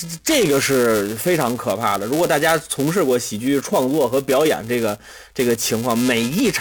这个是非常可怕的。如果大家从事过喜剧创作和表演，这个这个情况，每一